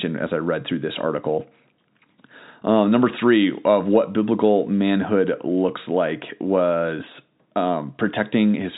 as I read through this article. Uh, number three of what biblical manhood looks like was um, protecting his